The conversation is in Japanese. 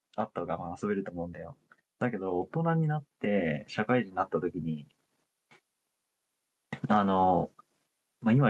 あった方がまあ遊べると思うんだよ。だけど、大人になって、社会人になった時に、あの、まあ、今